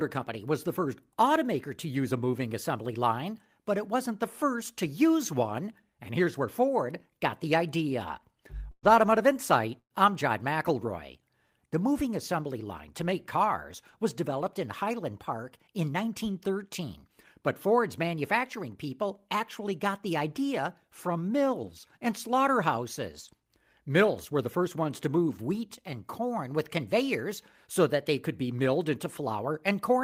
Company was the first automaker to use a moving assembly line, but it wasn't the first to use one, and here's where Ford got the idea. With Automotive Insight, I'm John McElroy. The moving assembly line to make cars was developed in Highland Park in 1913, but Ford's manufacturing people actually got the idea from mills and slaughterhouses. Mills were the first ones to move wheat and corn with conveyors so that they could be milled into flour and